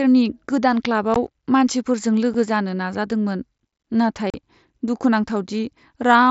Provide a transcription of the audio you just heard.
सेरनि गोदान क्लाबाव मानसिफोरजों लोगो जानो नाजादोंमोन, नाथाय दुखुनांथाव दि